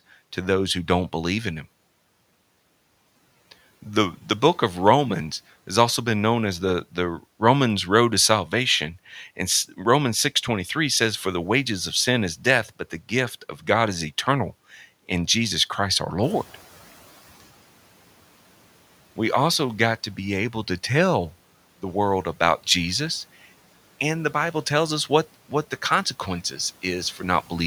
to those who don't believe in Him the the book of Romans has also been known as the the Romans road to salvation. And Romans 6:23 says for the wages of sin is death, but the gift of God is eternal in Jesus Christ our Lord. We also got to be able to tell the world about Jesus. And the Bible tells us what, what the consequences is for not believing